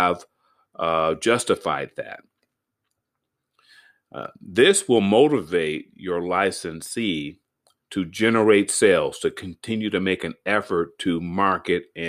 have uh, justified that. Uh, this will motivate your licensee to generate sales, to continue to make an effort to market